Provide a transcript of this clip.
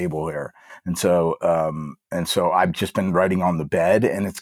table here and so um, and so I've just been writing on the bed, and it's